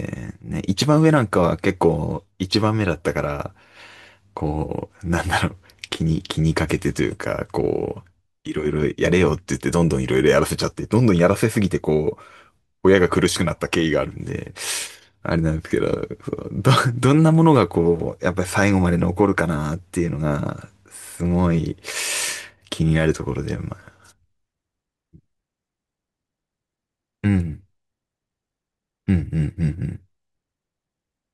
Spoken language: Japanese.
ね、一番上なんかは結構一番目だったから、こう、なんだろう、気に、気にかけてというか、こう、いろいろやれよって言ってどんどんいろいろやらせちゃって、どんどんやらせすぎてこう、親が苦しくなった経緯があるんで、あれなんですけど、そうど、どんなものがこう、やっぱり最後まで残るかなっていうのが、すごい気になるところで、まあ、うん、うん、うん、うん、うん。